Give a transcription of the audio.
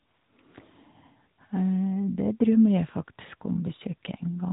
Det drømmer jeg faktisk om besøke en